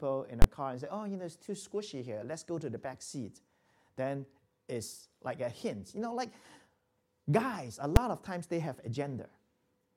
people in a car and say, "Oh, you know, it's too squishy here. Let's go to the back seat," then it's like a hint. You know, like guys, a lot of times they have agenda.